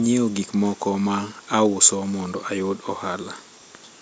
anyiewo gik moko ma auso mondo ayud ohala